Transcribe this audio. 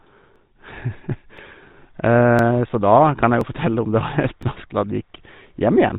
Så da kan jeg jo fortelle om da Espen Askeladd gikk hjem igjen.